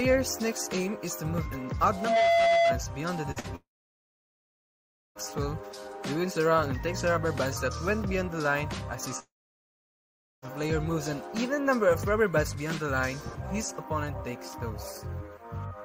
player's next aim is to move an odd number of rubber bands beyond the designated successful, he the around and takes a rubber bands that went beyond the line as his a player moves an even number of rubber bands beyond the line, his opponent takes those.